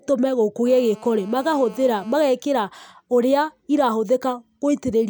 itũme kugĩe gĩko rĩ, magahũthĩra, mageekĩra ũrĩa irahũthĩka kũitĩrĩria